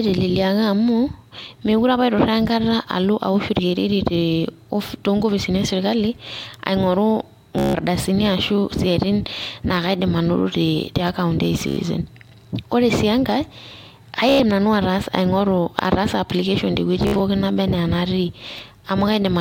Aiteleliaka amu mekure apa Ituraa enkata alo aowosh irkererin toonkopisini esirkali aing'oru inkardasini ashuu isiatin naa kaidim anoto tiakaunt e ezitizen ore sii enkae kaidim nanu aing'oru ataasa application tewuuji nebaanaa enatii amu kaidim